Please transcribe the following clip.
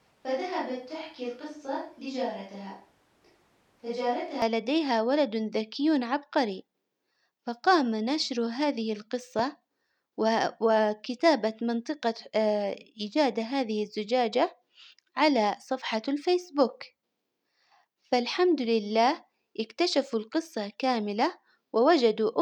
فذهبت تحكي القصة لجارتها، فجارتها لديها ولد ذكي عبقري، فقام نشر هذه القصة وكتابة منطقة إيجاد هذه الزجاجة على صفحة الفيسبوك، فالحمد لله إكتشفوا القصة كاملة، ووجدوا